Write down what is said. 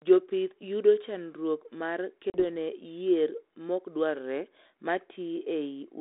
Jopith yudo chandruok mar kedone yier mokdwarre matii eiy